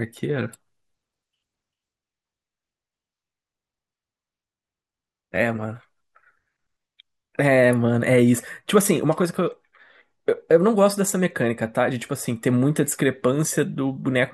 arqueiro. É, mano. É, mano, é isso. Tipo assim, uma coisa que eu, eu, eu não gosto dessa mecânica, tá? De, tipo assim, ter muita discrepância do boneco